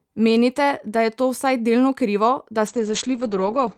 Menite, da je to vsaj delno krivo, da ste zašli v drogo?